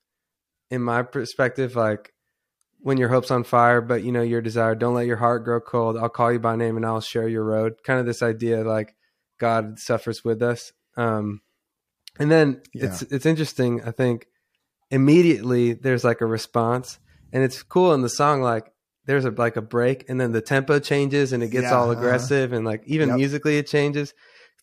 in my perspective like when your hope's on fire but you know your desire don't let your heart grow cold i'll call you by name and i'll share your road kind of this idea like god suffers with us um and then yeah. it's it's interesting i think immediately there's like a response and it's cool in the song like there's a like a break and then the tempo changes and it gets yeah, all aggressive uh-huh. and like even yep. musically it changes